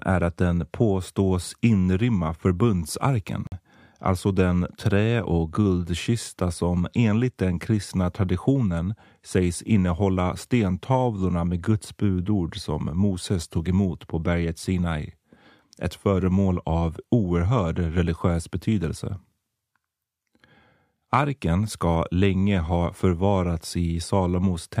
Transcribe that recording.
är att den påstås inrymma förbundsarken, alltså den trä och guldkista som enligt den kristna traditionen sägs innehålla stentavlorna med Guds budord som Moses tog emot på berget Sinai. Ett föremål av oerhörd religiös betydelse. Arken ska länge ha förvarats i Salomos